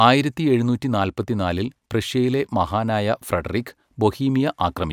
ആയിരത്തി എഴുന്നൂറ്റി നാല്പത്തിനാലിൽ പ്രഷ്യയിലെ മഹാനായ ഫ്രെഡറിക് ബൊഹീമിയ ആക്രമിച്ചു.